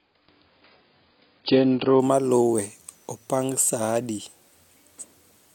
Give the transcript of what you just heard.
chenro maluwe opang' saa adi